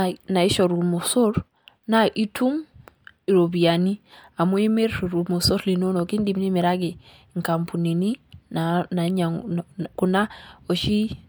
naishoru irmosor naa itum iropiani amu imir irmosor linonok. Idim nimiraki kampunini naa ninyang'u kuna oshi